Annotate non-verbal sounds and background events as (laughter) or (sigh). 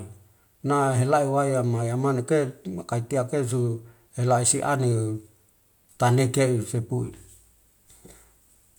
na helai wai ama yamane ke kai tia ke. (noise) elali si ane tenekei sepu.